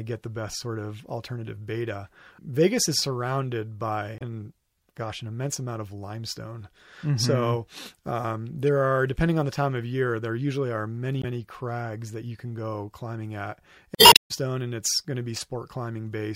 of get the best sort of alternative beta. Vegas is surrounded by and gosh, an immense amount of limestone. Mm-hmm. So um, there are, depending on the time of year, there usually are many, many crags that you can go climbing at. limestone and it's going to be sport climbing based